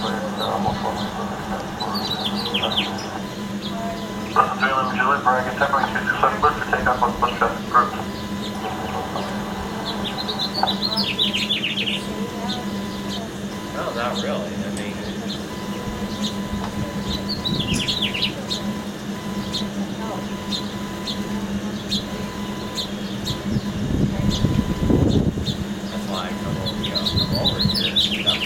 Salem, Gillette, Braga, 10.667, lift for takeoff on Bush Group. No, not really. I mean,